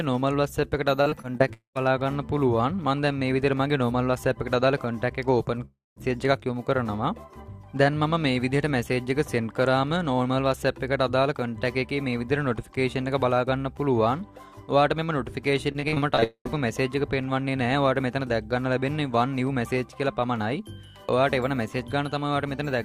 normal වස්සප් එකට අදාල කටක් බලාගන්න පුළුවන් මන්ද මේ විදිර මගේ නොමල් වස්සප් එකට අදාල කටක් එක ඕපන් මැසේජ් එකක් යොමු කරනවා දැන් ම මේ විදිහට මැසේජ් එක සෙන් කරාම නෝර්මල් වස්සප් එකට අදාළ කටැක එක මේ විදිර නොටිෆිකේෂන් එක බලාගන්න පුළුවන් වාට මෙම නොටිෆිකේෂන් එක ම ටයිප් කරපු මැසේජ් එක පෙන්වන්නේ නෑ වාට මෙතන දැක්ගන්න ලැබෙන්නේ වන් නිව මැසේජ් කියල පමණයි වාට එවන මැසේජ් ගන්න තමවාට මෙතන